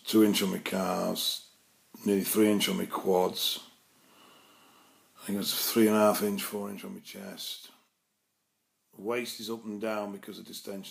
two inch on my calves, nearly three inch on my quads, I think it was three and a half inch, four inch on my chest. Waist is up and down because of distension,